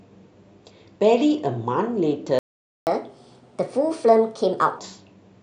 barely a month later the full film came out